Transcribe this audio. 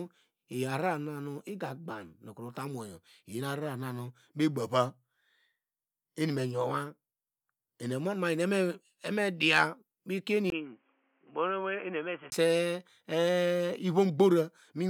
iyior arara na nu igban nu utany woyo me bava meyowa eni emon mamu abowkomi diya obownu eni evame sise iwigboru